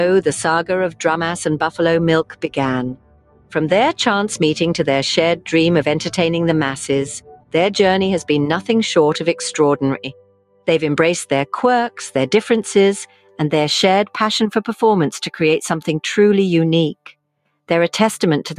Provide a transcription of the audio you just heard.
the saga of Drumass and Buffalo Milk began. From their chance meeting to their shared dream of entertaining the masses, their journey has been nothing short of extraordinary. They've embraced their quirks, their differences, and their shared passion for performance to create something truly unique. They're a testament to the